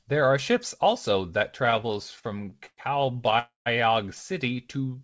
There are ships also that travels from Calbayog City to